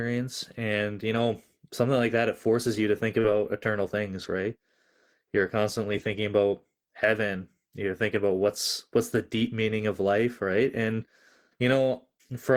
experience. And, you know, something like that, it forces you to think about eternal things, right? You're constantly thinking about heaven. You're thinking about what's what's the deep meaning of life, right? And you know, for